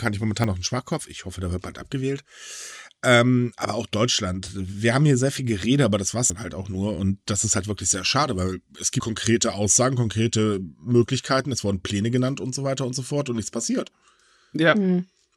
bekanntlich momentan noch ein Schwachkopf. Ich hoffe, da wird bald abgewählt. Ähm, aber auch Deutschland. Wir haben hier sehr viel Gerede, aber das war es dann halt auch nur. Und das ist halt wirklich sehr schade, weil es gibt konkrete Aussagen, konkrete Möglichkeiten. Es wurden Pläne genannt und so weiter und so fort und nichts passiert. Ja. Mhm.